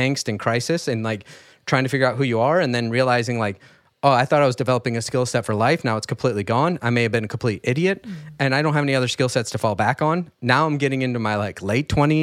angst and crisis, and like trying to figure out who you are, and then realizing like, oh, I thought I was developing a skill set for life. Now it's completely gone. I may have been a complete idiot, mm-hmm. and I don't have any other skill sets to fall back on. Now I'm getting into my like late twenties,